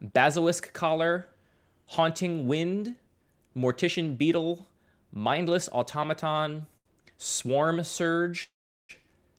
Basilisk Collar, Haunting Wind, Mortician Beetle, Mindless Automaton, Swarm Surge,